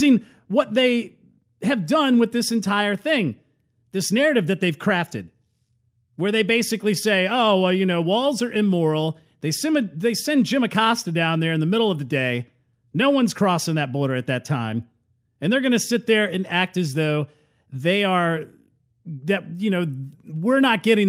what they have done with this entire thing, this narrative that they've crafted, where they basically say, oh, well, you know, walls are immoral. They, sim- they send Jim Acosta down there in the middle of the day. No one's crossing that border at that time. And they're going to sit there and act as though they are, that, you know, we're not getting